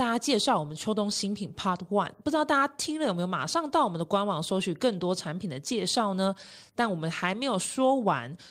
大家介绍我们秋冬新品 Part One，不知道大家听了有没有马上到我们的官网收取更多产品的介绍呢？但我们还没有说完，